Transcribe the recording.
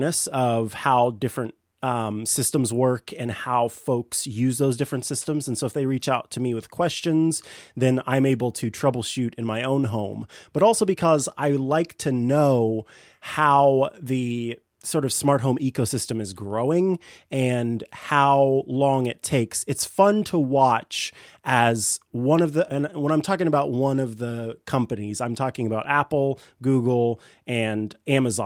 of how different um, systems work and how folks use those different systems. And so if they reach out to me with questions, then I'm able to troubleshoot in my own home, but also because I like to know how the sort of smart home ecosystem is growing and how long it takes. It's fun to watch as one of the, and when I'm talking about one of the companies, I'm talking about Apple, Google, and Amazon.